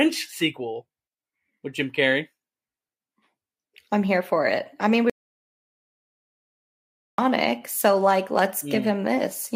sequel with Jim Carrey. I'm here for it. I mean, we Sonic, so like, let's hmm. give him this,